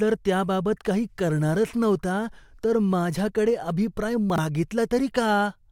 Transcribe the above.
जर त्याबाबत काही करणारच नव्हता तर माझ्याकडे अभिप्राय मागितला तरी का?